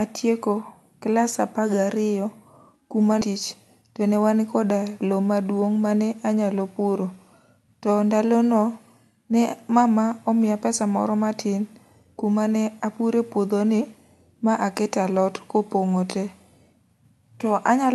atieko klas apar gi ariyo kuma tich, to ne wan koda lowo maduong' mane anyalo puro. To ndalo ne mama omiya pesa moro matin, kuma ne apure puodho ni, ma akete alot kopongó te. To anyalo